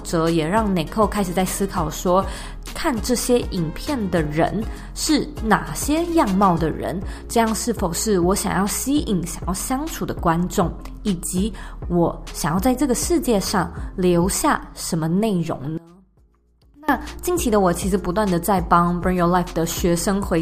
折，也让 Nicko 开始在思。考。考说，看这些影片的人是哪些样貌的人？这样是否是我想要吸引、想要相处的观众？以及我想要在这个世界上留下什么内容呢？那近期的我其实不断的在帮 Bring Your Life 的学生回